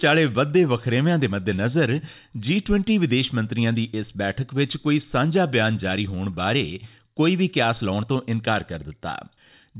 ਵਿਚਾਲੇ ਵੱਧਦੇ ਵਖਰੇਵਿਆਂ ਦੇ ਮੱਦੇਨਜ਼ਰ G20 ਵਿਦੇਸ਼ ਮੰਤਰੀਆਂ ਦੀ ਇਸ ਬੈਠਕ ਵਿੱਚ ਕੋਈ ਸਾਂਝਾ ਬਿਆਨ ਜਾਰੀ ਹੋਣ ਬਾਰੇ ਕੋਈ ਵੀ ਕਿਆਸ ਲਾਉਣ ਤੋਂ ਇਨਕਾਰ ਕਰ ਦਿੱਤਾ